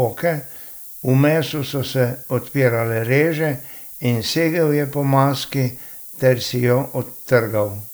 v mesu so se odpirale reže, in segel je po maski ter si jo odtrgal.